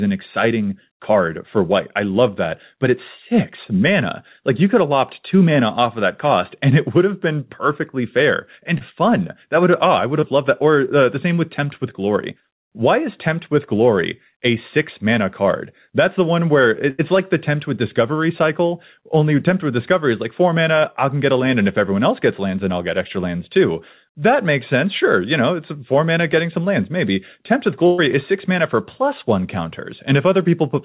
an exciting card for white. I love that. But it's six mana. Like you could have lopped two mana off of that cost and it would have been perfectly fair and fun. That would, oh, I would have loved that. Or uh, the same with Tempt with Glory. Why is Tempt with Glory a six mana card? That's the one where it's like the Tempt with Discovery cycle, only Tempt with Discovery is like four mana, I can get a land, and if everyone else gets lands, then I'll get extra lands too. That makes sense, sure. You know, it's four mana getting some lands, maybe. Tempt with Glory is six mana for plus one counters, and if other people put